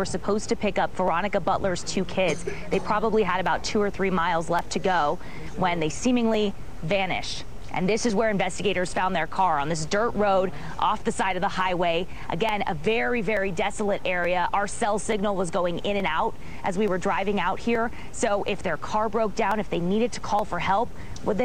were supposed to pick up Veronica Butler's two kids. They probably had about two or three miles left to go when they seemingly vanished. And this is where investigators found their car on this dirt road off the side of the highway. Again, a very, very desolate area. Our cell signal was going in and out as we were driving out here. So if their car broke down, if they needed to call for help, would they